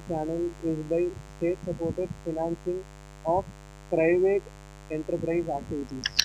channel is by State supported financing of private enterprise activities.